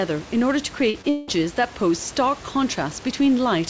together in order to create images that pose stark contrast between light